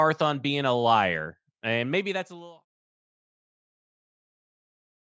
Carthon being a liar. And maybe that's a little harsh words, but can I